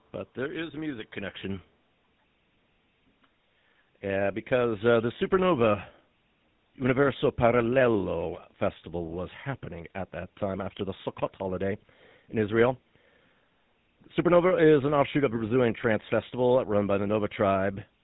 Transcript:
but there is a music connection. Yeah, uh, because uh, the Supernova Universo Paralello festival was happening at that time after the Sukkot holiday in Israel. Supernova is an offshoot of a Brazilian trance festival run by the Nova tribe.